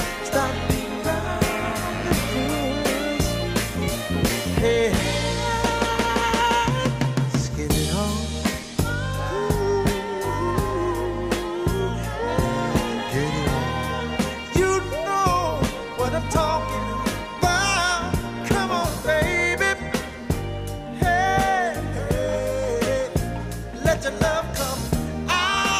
Hey.